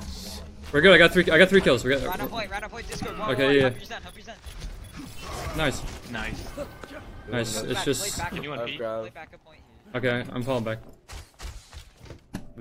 We're good. I got three. I got three kills. We got. up point. up point. Discord. okay. Yeah. Help yourself, help yourself. Nice. Nice. Nice. It's just. Okay, I'm falling back.